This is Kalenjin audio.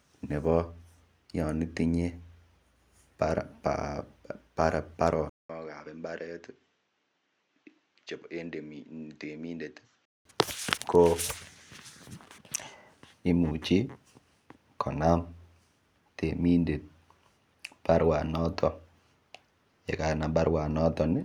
nebo yonitinye baronok ap mbaret temindet ko imuchi konam temindet baruanoto